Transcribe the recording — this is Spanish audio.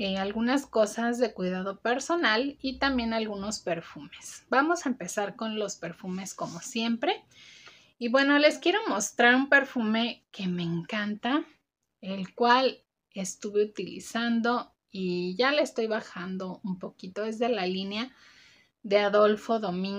eh, algunas cosas de cuidado personal y también algunos perfumes. Vamos a empezar con los perfumes como siempre. Y bueno, les quiero mostrar un perfume que me encanta, el cual estuve utilizando y ya le estoy bajando un poquito. Es de la línea de Adolfo Domínguez.